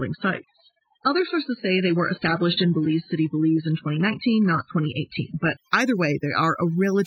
sites. Other sources say they were established in Belize City, Belize in 2019, not 2018, but either way, they are a relatively